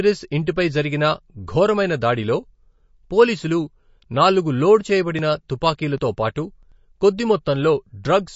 ఇంటిపై జరిగిన ఘోరమైన దాడిలో, పోలీసులు నాలుగు లోడ్ చేయబడిన తుపాకీలతో పాటు కొద్ది మొత్తంలో డ్రగ్స్